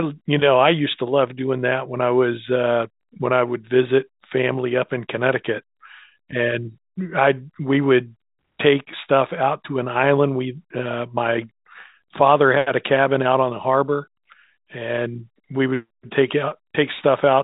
you know, I used to love doing that when I was uh when I would visit family up in Connecticut and I we would take stuff out to an island. We uh my father had a cabin out on the harbor and we would take out take stuff out